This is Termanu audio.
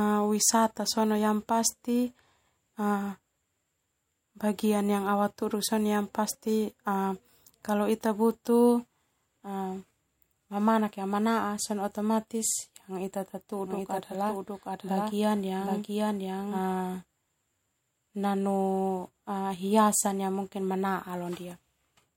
wisata sona bagian au atudu sona bagian mamanak manaa adalah bagian yang nanu hiasan manaa.